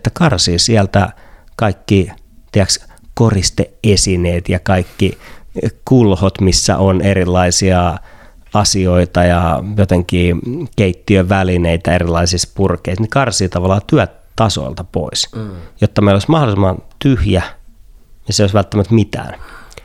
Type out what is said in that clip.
että karsii sieltä kaikki tiedätkö, koristeesineet ja kaikki kulhot, missä on erilaisia asioita ja jotenkin keittiön välineitä erilaisissa purkeissa, niin karsii tavallaan työtasoilta pois, mm. jotta meillä olisi mahdollisimman tyhjä, niin se olisi välttämättä mitään.